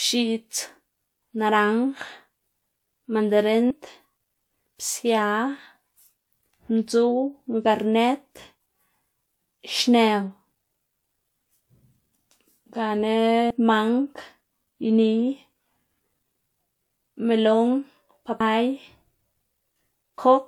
x̱iꞌdz, naranj, mandarind, psia, mdzu, ngarnet, xnëw gane mang, iniy, melon, papay, kok.